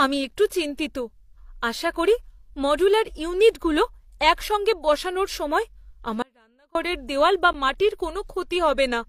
আমি একটু চিন্তিত। আশা করি মডুলার ইউনিটগুলো একসঙ্গে বসানো র সময় আমার রান্নাঘরের দেওয়াল বা মাটির কোনও ক্ষতি হবেনা।